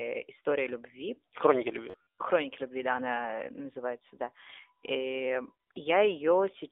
«История любви». «Хроники любви». «Хроники любви», да, она э, называется, да. И э, я ее